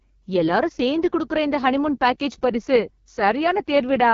எல்லாரும் சேர்ந்து குடுக்குற இந்த ஹனிமூன் பேக்கஜ் பரிசு, சரியான தேர்வுடா.